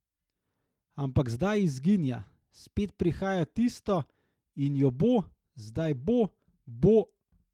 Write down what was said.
Ampak zdaj izginja, spet prihaja tisto in jo bo, zdaj bo, bo,